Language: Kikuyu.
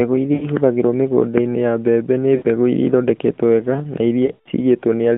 mbegũ iria ĩhũthagĩrũo mĩgũnda-inĩ ya mbembe nĩ mbegũ iria ithondeketwo wega na iria ciigĩtwo nĩ